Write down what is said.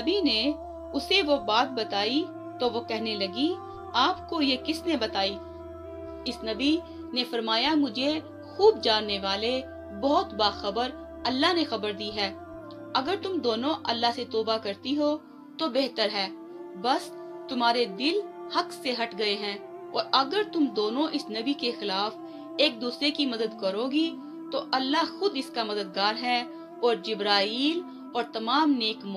نبی نے اسے وہ بات بتائی تو وہ کہنے لگی آپ کو یہ کس نے بتائی اس نبی نے فرمایا مجھے خوب جاننے والے بہت باخبر اللہ نے خبر دی ہے اگر تم دونوں اللہ سے توبہ کرتی ہو تو بہتر ہے بس تمہارے دل حق سے ہٹ گئے ہیں اور اگر تم دونوں اس نبی کے خلاف ایک دوسرے کی مدد کرو گی تو اللہ خود اس کا مددگار ہے اور جبرائیل اور تمام نیک